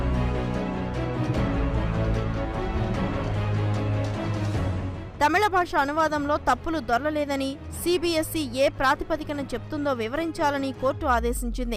తమిళ భాష అనువాదంలో తప్పులు దొరలలేదని సిబిఎస్ఈ ఏ ప్రాతిపదికన చెప్తుందో వివరించాలని కోర్టు ఆదేశించింది